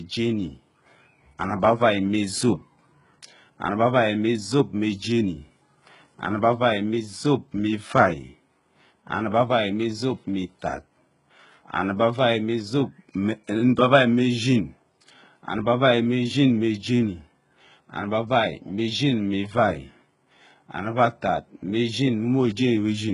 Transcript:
jeni anuk avail me zob anuk avail mee zob me jeni anuvai me zob me ivai anuk avail zob me itad anuk avail me shin anurai me shin me umuki jeni